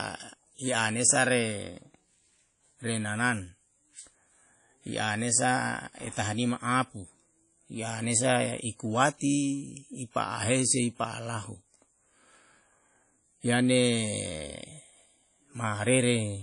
i ane sare renanan ia ane sa e tahani ma apu i ane sa ikuati i pa'ahe sei pa'alahu. yane marere,